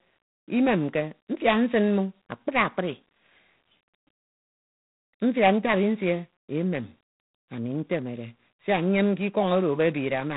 innemke, mfiak nsin mmoñ akpari akpari, mfiak ntabi nsie emem arin ntemede nyamke ikọñ oro ebebid arin,